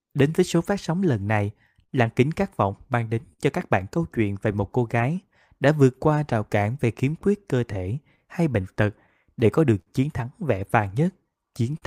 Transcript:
Đến với số phát sóng lần này, làng kính khát vọng mang đến cho các bạn câu chuyện về một cô gái đã vượt qua rào cản về khiếm khuyết cơ thể hay bệnh tật để có được chiến thắng vẻ vàng nhất chiến